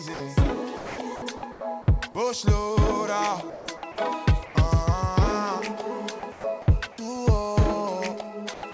easy, Bush slow